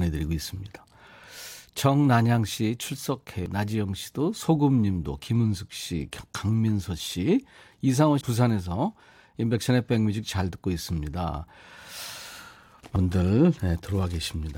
보내드리고 있습니다. 정난양 씨 출석해요. 나지영 씨도 소금님도 김은숙 씨, 강민서 씨, 이상호 부산에서 인백션의 백뮤직 잘 듣고 있습니다. 분들 네, 들어와 계십니다.